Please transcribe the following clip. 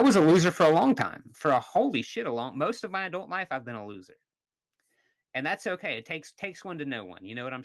was a loser for a long time. For a holy shit, a long most of my adult life, I've been a loser and that's okay. It takes takes one to know one. You know what I'm